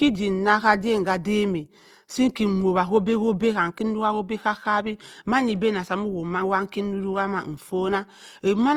hanna ka adam ka daun-a si ki wowu oba-oba kam ki nwwa obu-hakawi mayi ebu mowowa ma maki rowah ma nfonna emmana